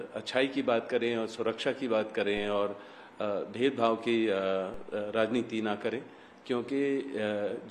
अच्छाई की बात करें और सुरक्षा की बात करें और भेदभाव की राजनीति ना करें क्योंकि